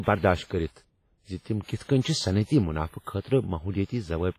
برداشت کٔرتھ ز تم کتھ کٕنۍ چھ صنعتی منافہٕ خٲطرٕ ماحولیٲتی ضوابطن